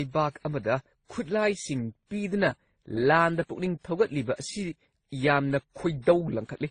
ꯂꯩꯕꯥꯛ ꯑꯃꯗ ꯈꯨꯠꯂꯥꯏꯁꯤꯡ ꯄꯤꯗꯨꯅ ꯂꯥꯟꯗ ꯄꯨꯛꯅꯤꯡ ꯊꯧꯒꯠꯂꯤꯕ ꯑꯁꯤ ꯌꯥꯝꯅ ꯈꯣꯏꯗꯧ ꯂꯪꯈꯠꯂꯤ